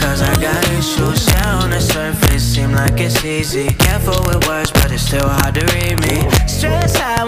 cause I got issues Yeah, on the surface, seem like it's easy Careful with words, but it's still hard to read me Stress high